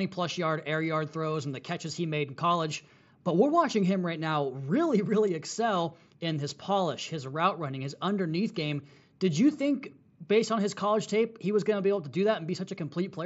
plus yard air yard throws and the catches he made in college. But we're watching him right now really, really excel in his polish, his route running, his underneath game. Did you think, based on his college tape, he was going to be able to do that and be such a complete player